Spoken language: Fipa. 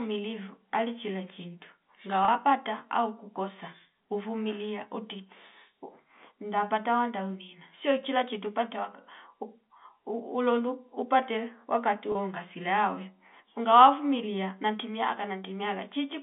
uvumilivu alichile chintu ngawa pata au kukosa uvumilia uti nda patawa nda unina sio chila chitu panta waka uloluu upate wakati waunga sila wae unga wavumilia nanti miaka nanti miaka chichi